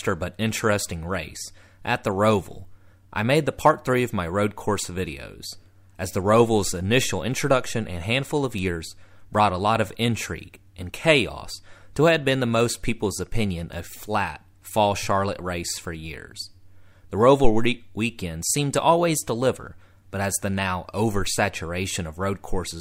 but interesting race at the Roval, I made the part 3 of my road course videos, as the Roval's initial introduction and handful of years brought a lot of intrigue and chaos to what had been the most people's opinion a flat fall Charlotte race for years. The Roval re- weekend seemed to always deliver, but as the now oversaturation of road courses